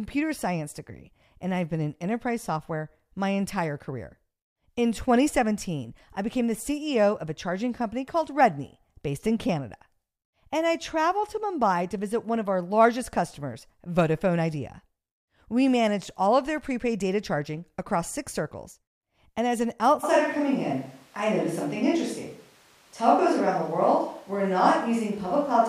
computer science degree, and I've been in enterprise software my entire career. In 2017, I became the CEO of a charging company called Redknee, based in Canada. And I traveled to Mumbai to visit one of our largest customers, Vodafone Idea. We managed all of their prepaid data charging across six circles. And as an outsider coming in, I noticed something interesting telcos around the world were not using public cloud